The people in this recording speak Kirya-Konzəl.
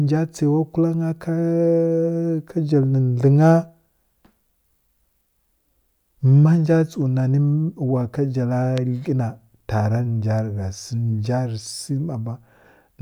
nja tsəwa nkalang ka kajal nə dlənga maja tsəw na ni wa kadala hə na tara nja gha ʒi na nja rə si mna ma